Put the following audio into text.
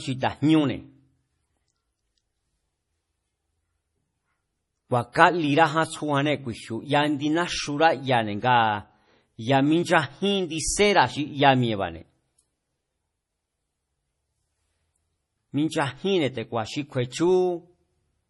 xi ta̱jñune̱, ku̱a̱ká lirá jan tsjújannée̱ ku̱e̱ji̱u̱, ya indi náxura yane̱ nga ya̱ minchajín ndi séra̱ xi ya mi̱e̱ba̱ne̱ minchajínne̱ te̱ku̱a̱ xi kju̱e̱chúú